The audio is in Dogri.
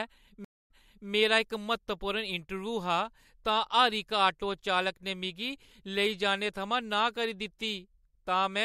मेरा इक म्हत्तवपूर्ण इंटरव्यू हा तां हर इक ऑटो चालक ने मिगी लेई जाने थमां नांह् करी दित्ती तां में